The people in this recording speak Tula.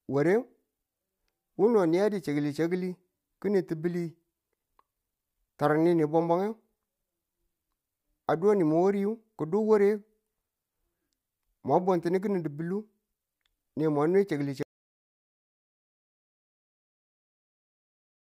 Ware wu no niyadu chakili chakili kini ti̱bili tar ninu bwanbwange a donimin wariyu ko do wariyu mwa buntunu ki̱ning dibilu ne mwa ne chakili